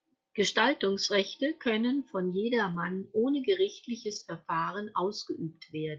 Gestaltungsrechte können von jedermann ohne gerichtliches Verfahren ausgeübt